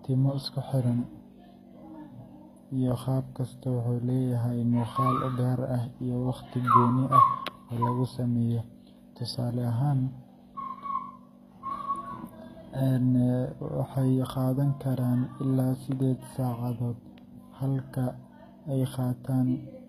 timo isku xiran cornrows, iyo twists. Qaab kasta wuxuu leeyahay muuqaal u gaar ah iyo waqti gooni ah oo lagu sameeyo. Tusaale ahaan, box braids waxay qaadan karaan ilaa siddeed saacadood, halka cornrows ay qaadan